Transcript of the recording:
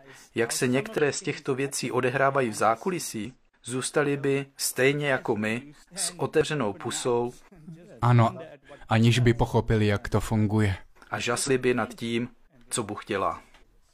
jak se některé z těchto věcí odehrávají v zákulisí, zůstali by stejně jako my s otevřenou pusou. Ano, aniž by pochopili, jak to funguje. A žasli by nad tím, co Bůh dělá.